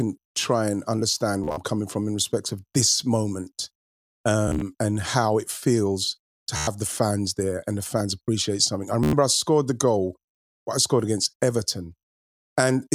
can try and understand what I'm coming from in respect of this moment um, and how it feels to have the fans there and the fans appreciate something. I remember I scored the goal, what I scored against Everton. And